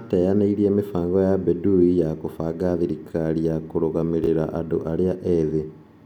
Nimateyaneirie mĩbango ya Bedoui ya kũbanga thirikari ya kũrũgamĩrĩra andũ arĩa ethĩ.